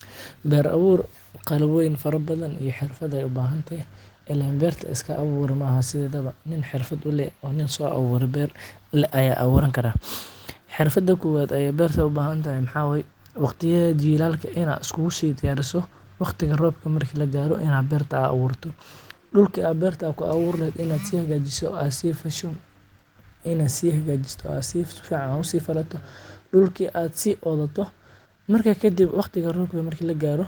Beer abuur qara wayn fara badan iyo xikmad ayay u bahantahy ileen beerta iska abuura maaha sideedaba nin xirfad u leh oo nin so abuure beer leh aya abuuran kara. Xirfada koowad ay beerta u bahantahy maxaa waye waqtiyada jiilalaka ina iskugu si diyaariso waqtiga roobka marki lagaro ina aa beerta aa abuurto. Dhulki aa beerta aa ku abuuri lahayd ina aad si hagaajiso aa sii fasho ina aa si hagajisato aa si fasho si fican aa u si falato dhulki aa si oodato marka kadib robka marki lagaro